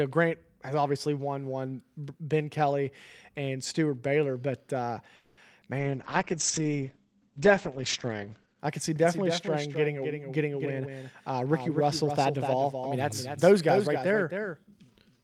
know Grant has obviously won one, Ben Kelly and Steward Baylor. But uh, man, I could see definitely Strang. I could see definitely Strang getting a getting a win. Uh, Ricky Russell, Thad Duvall. I mean, mm-hmm. that's those guys right there. That'd make